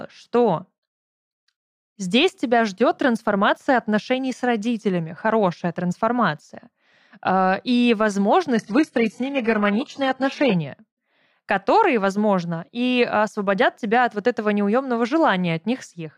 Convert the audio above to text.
что здесь тебя ждет трансформация отношений с родителями, хорошая трансформация, э, и возможность выстроить с ними гармоничные отношения которые, возможно, и э, освободят тебя от вот этого неуемного желания от них съехать